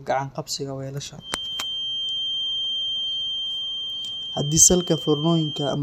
gacan-qabsiga weelasha. Haddii salka foornooyinka ama